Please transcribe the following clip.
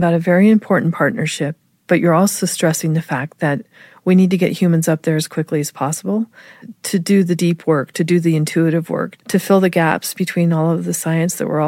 about a very important partnership, but you're also stressing the fact that we need to get humans up there as quickly as possible to do the deep work, to do the intuitive work, to fill the gaps between all of the science that we're